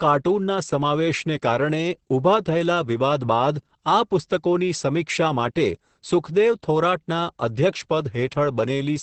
કાર્ટૂનના સમાવેશને કારણે, ઊભા થયેલા વિવાદ બાદ, આ પુસ્તકોની સમીક્ષા માટે, સુખદેવ થોરાટના, અધ્યક્ષપદ હેઠળ બનેલી